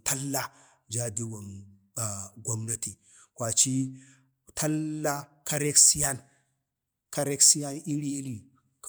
talla jaa diwag gomnati. kwaci talla karek siyan, karek siyan iri iri